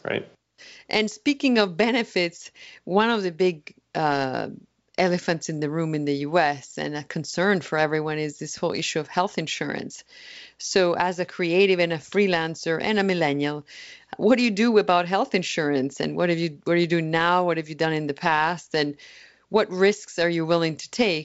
right? And speaking of benefits, one of the big uh, elephants in the room in the US and a concern for everyone is this whole issue of health insurance. So, as a creative and a freelancer and a millennial, what do you do about health insurance and what have you what do you do now? What have you done in the past and what risks are you willing to take?